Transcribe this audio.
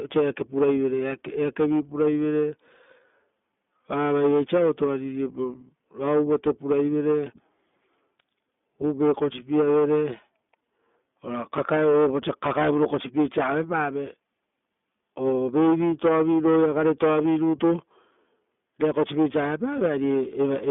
vosa eake puraivere, eakevi puraivere, raovu vate, upe kosipieavere ora vosa kakaevure kosipiesia aue pave o ragetoavi kakaeto vosa rera kosipeisa auepave ari eva